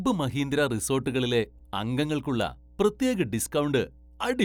മഹീന്ദ്ര റിസോട്ടുകളിലെ അംഗങ്ങൾക്കുള്ള പ്രത്യേക ഡിസ്കൗണ്ട്